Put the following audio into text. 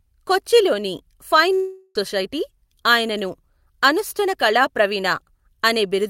కొచ్చిలోని fine society ఆయనను అనుష్టనకళాప్రవీణ అనే బిరుదును